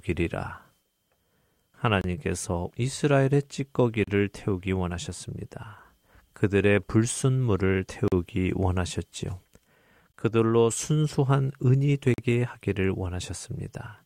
녹이리라. 하나님께서 이스라엘의 찌꺼기를 태우기 원하셨습니다. 그들의 불순물을 태우기 원하셨지요. 그들로 순수한 은이 되게 하기를 원하셨습니다.